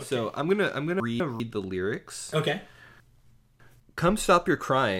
So I'm gonna I'm gonna read the lyrics. Okay. Come stop your crying.